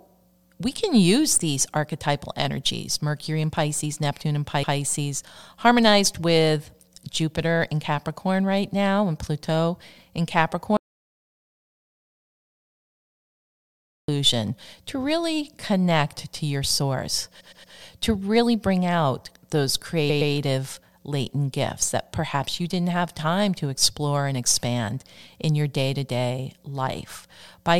we can use these archetypal energies, Mercury and Pisces, Neptune and Pisces, harmonized with Jupiter in Capricorn right now and Pluto in Capricorn, seclusion to really connect to your source, to really bring out those creative latent gifts that perhaps you didn't have time to explore and expand in your day to day life.